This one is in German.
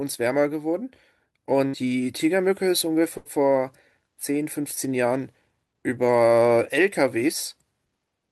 uns wärmer geworden. Und die Tigermücke ist ungefähr vor 10 15 Jahren über LKWs